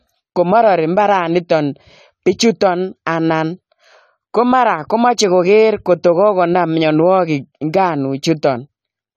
ko marari mbaranitan pichuton anan ko mara ko mache koker ngot ko kokonam mianwogik nganuchuton.